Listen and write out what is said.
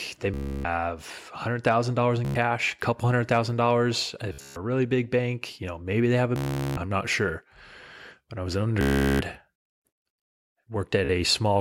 they may have $100,000 in cash, a couple hundred thousand dollars. If they're a really big bank, you know, maybe they have a I'm not sure. When I was an undergrad, worked at a small